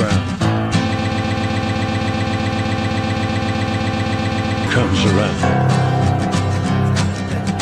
ground. comes around.